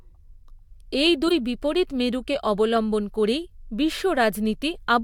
এই দুই বিপরীত মেরুকে অবলম্বন করেই বিশ্ব রাজনীতি